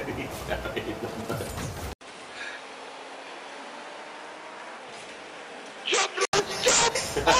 jump, jump, jump!